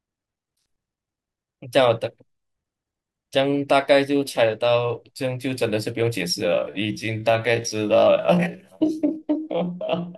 这样我大这样大概就猜得到，这样就真的是不用解释了，已经大概知道了。